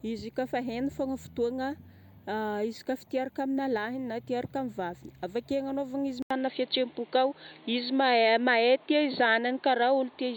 izy ka fa hainy fogna fotoagna, izy ka fa tiaraka amina lahiny na tiaraka amina vavy avake agnanovagna izy managna fietsempo ka o, izy mahai, mahai tia zanany karaha ôlo tia